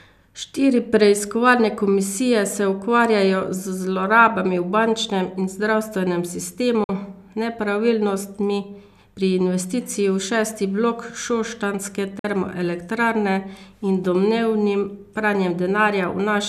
Štiri preiskovalne komisije se ukvarjajo z zlorabami v bančnem in zdravstvenem sistemu, nepravilnostmi pri investiciji v šesti blok šoštanjske termoelektrarne in domnevnim pranjem denarja v naši